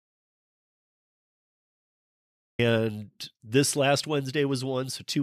And this last Wednesday was one, so two